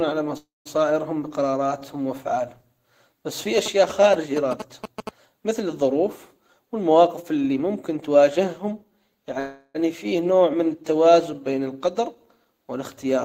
على مصائرهم بقراراتهم وافعالهم بس في اشياء خارج ارادتهم مثل الظروف والمواقف اللي ممكن تواجههم يعني فيه نوع من التوازن بين القدر ولاختيار